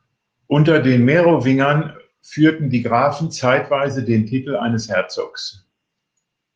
Unter den Merowingern führten die Grafen zeitweise den Titel eines Herzogs.